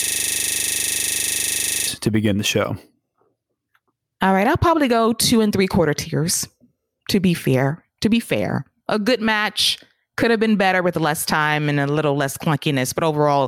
two to begin the show. All right, I'll probably go two and three quarter tears. To be fair, to be fair, a good match could have been better with less time and a little less clunkiness, but overall,